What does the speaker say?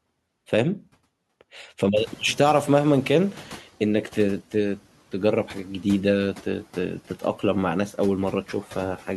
فاهم فمش تعرف مهما كان انك ت... ت... تجرب حاجات جديدة ت... ت... تتأقلم مع ناس أول مرة تشوفها حاجات